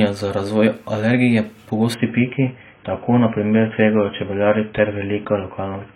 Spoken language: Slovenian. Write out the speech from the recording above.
za razvoj alergije pogosti piki, tako na primer tvegajo čebelarji, ter velika lokalna